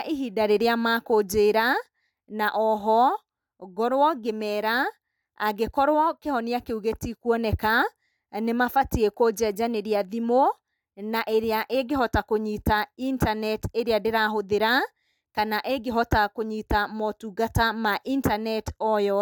ihinda rĩrĩa makũnjĩra. Na oho ngorwo ngĩmera angĩkorwo kĩhonia kĩu gĩtikuoneka nĩmabatiĩ kũnjenjanĩria thimũ na ĩrĩa ĩngĩhota kũnyita internet ĩrĩa ndĩrahũthĩra, kana ĩngĩhota kũnyita motungata ma internet o